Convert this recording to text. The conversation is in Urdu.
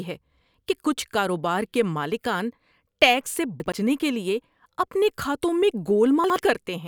ہے کہ کچھ کاروبار کے مالکان ٹیکس سے بچنے کے لیے اپنے کھاتوں میں گول مال کرتے ہیں۔